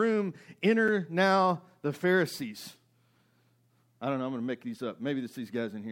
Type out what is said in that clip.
room. Enter now the Pharisees. I don't know. I'm going to make these up. Maybe it's these guys in